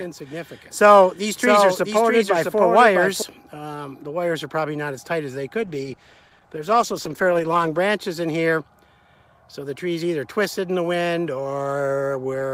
insignificant. So these trees are supported by four wires. Um, the wires are probably not as tight as they could be. There's also some fairly long branches in here. So the tree's either twisted in the wind or were